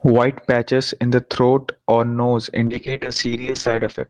White patches in the throat or nose indicate a serious side effect.